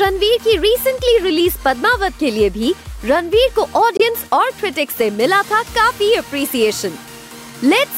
रणवीर की recently release Padmaavat के लिए भी रणवीर को ऑडियंस और क्रिटिक्स से मिला था काफी अप्रिसिएशन लेट्स